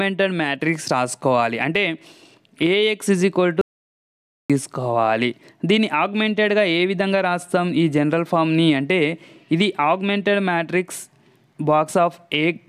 augmented matrix రాసుకోవాలి అంటే AX is equal తీసుకోవాలి దీన్ని ఆగ్మెంటెడ్గా ఏ విధంగా రాస్తాం ఈ జనరల్ ఫామ్ని అంటే ఇది augmented matrix box of A